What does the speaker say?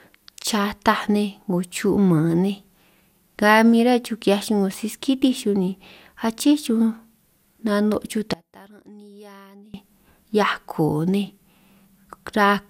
chataj nej 'ngo chu'man nej, nga min rá chuj ki'hiaj chuj 'ngo si-skitinj chuj ni aché chuj nano' chuj ta taran' nihia nej, hiako nej, raa